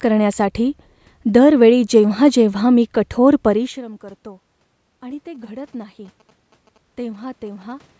करण्यासाठी दर वेळी जेव्हा जेव्हा मी कठोर परिश्रम करतो आणि ते घडत नाही, तेव्हा तेव्हा